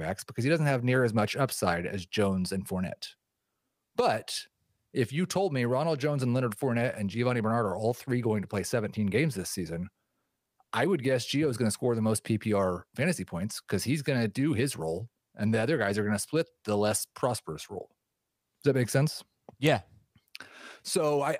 backs because he doesn't have near as much upside as Jones and Fournette. But if you told me Ronald Jones and Leonard Fournette and Giovani Bernard are all three going to play 17 games this season, I would guess Gio is going to score the most PPR fantasy points because he's going to do his role and the other guys are going to split the less prosperous role. Does that make sense? Yeah. So I,